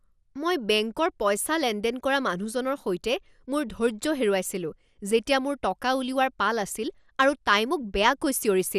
মই বেংকৰ পইচা লেনদেন কৰা মানুহজনৰ সৈতে মোৰ ধৈৰ্য্য হেৰুৱাইছিলো যেতিয়া মোৰ টকা উলিওৱাৰ পাল আছিল আৰু তাই মোক বেয়াকৈ চিঞৰিছিল।